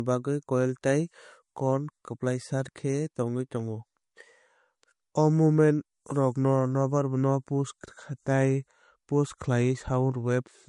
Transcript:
bagwi coil tei cone kwplaisa khe thwngwi thango. O movement rok no nokbar no push tei push khaio sound wave